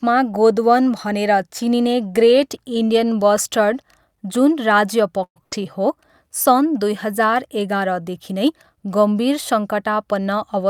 रूपमा गोदवन भनेर चिनिने ग्रेट इन्डियन बस्टर्ड, जुन राज्यपक्षी हो, सन् दुई हजार एघारदेखि नै गम्भीर सङ्कटापन्न